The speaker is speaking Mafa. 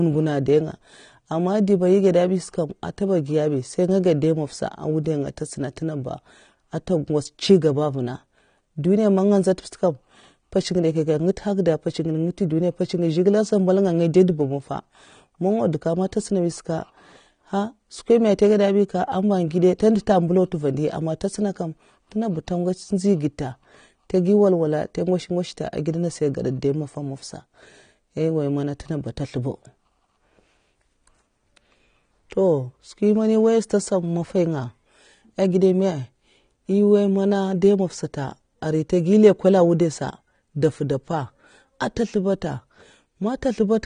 gun'gun èhn dai nga amma an dè man èh gaidè mbis kam sai nga gèd dèi mafa awudainga ntè tsèna at tènga ba ntè zlombaw domin tè chi gaba vèna duniya mana nga nza tupsata mpèts ngidè kaka ngu tuidèh mpèts ngidè ngu tuduniya mpèts zhigilè asa mbèl nga dè dèba mafa mon nga dèw mpèts nasa ha skwèi man tègyè bi ka amba gi dè ndi ngidè ta mbalau tè va ni kaba ama tètsèna kam tè nènga ntè ngèch nzi gèd tè a gidè nasa èh gèd tasa dèi mafa ai mana tènga tè slubow''''''' toh skwi mèna n woy nga mafahi nga a gidè èh woy mana aranta sata arai tè gi lènquènè' a wudai sa da futa npa ata slobow ta manat